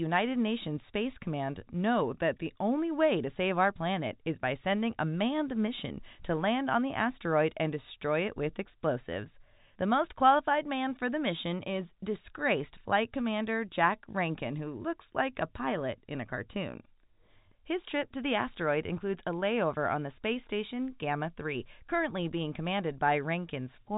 United Nations Space Command know that the only way to save our planet is by sending a manned mission to land on the asteroid and destroy it with explosives. The most qualified man for the mission is disgraced Flight Commander Jack Rankin, who looks like a pilot in a cartoon. His trip to the asteroid includes a layover on the space station Gamma 3, currently being commanded by Rankin's